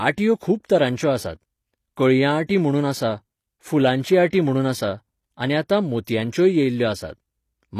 आटयो खूब तरांच्यो आसात. कळयां आटी म्हणून आसा फुलांची आटी म्हणून आसा आनी आतां मोतयांच्योय येयल्ल्यो आसात.